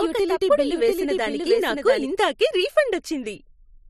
ఒక తప్పుడు utility bill వేసినదానికి నాకు ఇందాకే రిఫండ్ వచ్చింది.